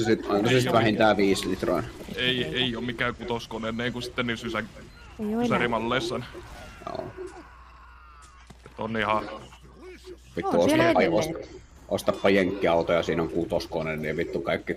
sitten, onko se sit vähintään 5 litraa. Ei, ei oo mikään kutoskone, ne kuin niinku sitten niin sysä, sysärimalleissa. Joo. Et on ihan... Vittu, on osta, osta, ostappa jenkkiauto ja siinä on kutoskone, niin vittu kaikki,